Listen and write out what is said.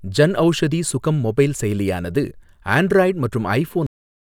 Janaushadhi Sugam mobile செயலியானது Android மற்றும் ஐ போன்களில்